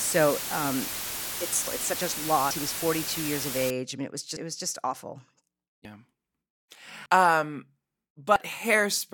So um, it's still it's such a loss. He was 42 years of age. I mean, it was just it was just awful. Yeah. Um but Hairspray